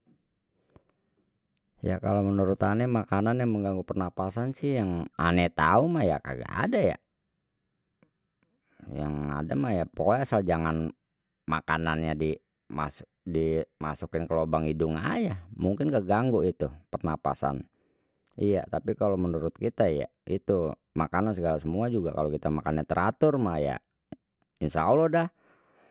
Ya kalau menurut ane mah makanan yang mengangu pernapasan sih yang ane tau mah ya kagak ada ya, yang ada mah pokoknya asal jangan makanannya di di masukin ke lobang hidug aja, mungkin keganggu itu pernapasan iya, tapi kalau menurut kita ya itu makanan segala semua juga kalau kita teratur mah ya insyaallah dah